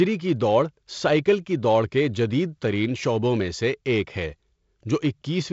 کی دوڑ سائیکل کی دوڑ کے جدید ترین شعبوں میں سے ایک ہے، جو اکیس